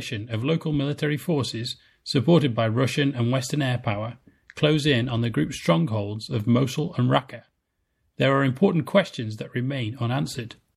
of local military forces, supported by Russian and Western air power, close in on the group's strongholds of Mosul and Raqqa, there are important questions that remain unanswered.